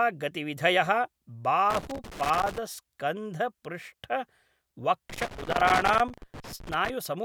गतिविधयः बाहुपादस्कन्धपृष्ठवक्षउदराणां स्नायुसमूहानां